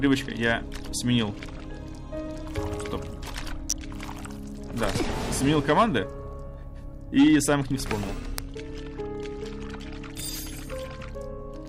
привычка, я сменил. Стоп. Да, сменил команды и сам их не вспомнил.